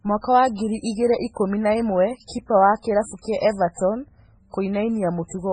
Mwaka wa ngiri igĩrĩ ikũmi na ĩmwe kipa wa kĩrabu kĩa Everton kũinania mũtugo